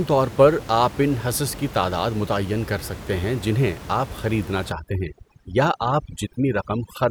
طور پر، آپ ان حصص کی تعداد متعین کر سکتے ہیں جنہیں آپ خریدنا چاہتے ہیں یا آپ جتنی رقم خرچ